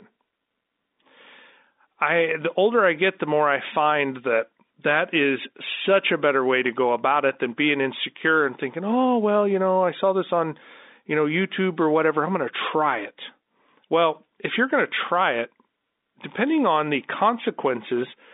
I the older I get, the more I find that that is such a better way to go about it than being insecure and thinking, "Oh, well, you know, I saw this on, you know, YouTube or whatever. I'm going to try it." Well, if you're going to try it, depending on the consequences